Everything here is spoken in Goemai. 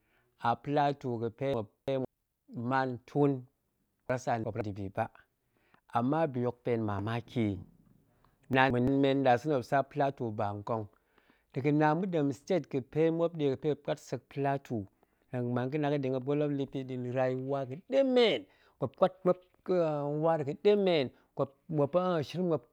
a plateau ga̱pe muop man tun muop rasa nda̱bi ba, ama bi hok pa̱ hen mamaki, ma̱nan men ɗasa̱na̱ muop su plateau ba nkong dega̱ na ma̱ɗem state, ga̱pe muop nɗe ga̱pe muop puat sek plateau muan ga̱na pa̱ɗe muop nɗa̱a̱n rauwa ga̱ɗemen, muop kwat ka waar ga̱ɗemen, muop shin muop